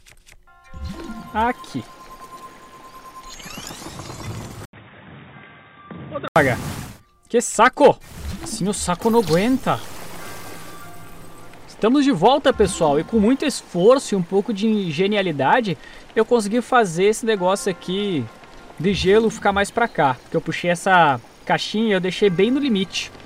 Aqui. Ô, droga! Que saco! Assim o saco não aguenta. Estamos de volta, pessoal, e com muito esforço e um pouco de genialidade, eu consegui fazer esse negócio aqui de gelo ficar mais pra cá. Porque eu puxei essa caixinha e eu deixei bem no limite.